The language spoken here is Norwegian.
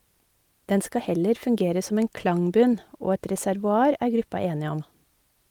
Den skal heller fungere som en klangbunn, og et reservoar, er gruppa enig om.